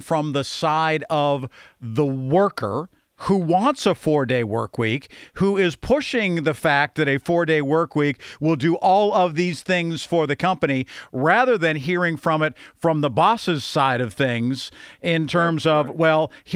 from the side of the worker? who wants a four day work week, who is pushing the fact that a four day work week will do all of these things for the company rather than hearing from it from the boss's side of things in terms of, well,